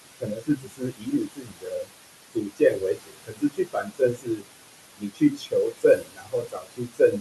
可能是只是以你自己的主见为主，可是去反正是你去求证，然后找出证